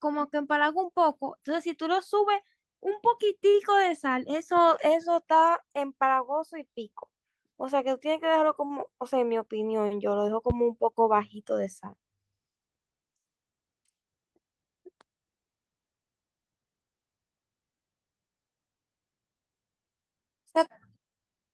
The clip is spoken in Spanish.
como que empalaga un poco, entonces si tú lo subes un poquitico de sal, eso, eso está empalagoso y pico, o sea que tú tienes que dejarlo como, o sea, en mi opinión, yo lo dejo como un poco bajito de sal. O sea,